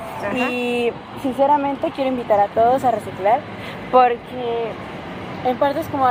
Y sinceramente quiero invitar a todos a reciclar porque en parte es como